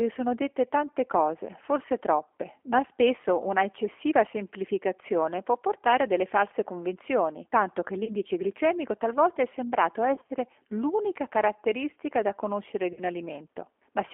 si sono dette tante cose, forse troppe troppe, ma spesso una eccessiva semplificazione può portare a delle false convinzioni, tanto che l'indice glicemico talvolta è sembrato essere l'unica caratteristica da conoscere di un alimento. Ma